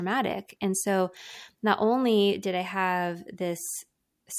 traumatic. And so, not only did I have this